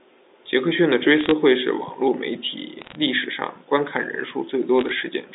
杰克逊的追思会是网路媒体历史上观看人数最多的事件